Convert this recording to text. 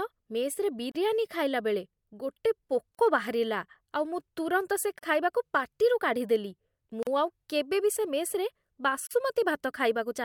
ମେସ୍‌ରେ ବିରିୟାନୀ ଖାଇଲାବେଳେ, ଗୋଟେ ପୋକ ବାହାରିଲା ଆଉ ମୁଁ ତୁରନ୍ତ ସେ ଖାଇବାକୁ ପାଟିରୁ କାଢ଼ିଦେଲି । ମୁଁ ଆଉ କେବେ ବି ସେ ମେସ୍ରେ ବାସୁମତୀ ଭାତ ଖାଇବାକୁ